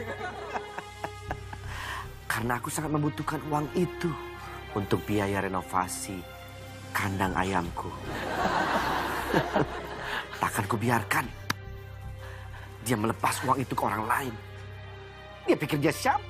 Karena aku sangat membutuhkan uang itu untuk biaya renovasi kandang ayamku. Takkan kubiarkan dia melepas uang itu ke orang lain. Dia pikir dia siapa?